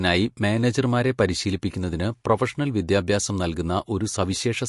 മാനേജർമാരെ പരിശീലിപ്പിക്കുന്നതിന് പ്രൊഫഷണൽ വിദ്യാഭ്യാസം നൽകുന്ന ഒരു സവിശേഷ